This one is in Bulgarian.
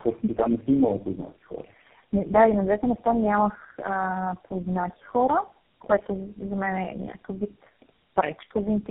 защото ти там не си имала познати хора. Не, да, и на двете места нямах а, познати хора, което за мен е някакъв вид пречка за